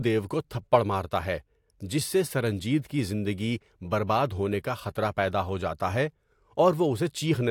بھودیو کو تھپڑ مارتا ہے جس سے سرنجیت کی زندگی برباد ہونے کا خطرہ پیدا ہو جاتا ہے اور وہ اسے چیخنے